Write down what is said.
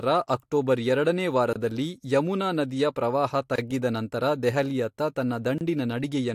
October ಎರಡನೇ ವಾರದಲ್ಲಿ ಯಮುನಾ ನದಿಯ ಪ್ರವಾಹ ತಗ್ಗಿದ ನಂತರ ದೆಹಲಿಯತ್ತ ತನ್ನ ದಂಡಿನ ನಡಿಗೆಯನ್ನು